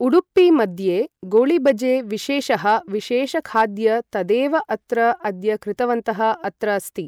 उडुपि मद्ये गोळिबजे विशेषः विशेषखाद्य तदेव अत्र अद्य कृतवन्तः अत्र अस्ति ।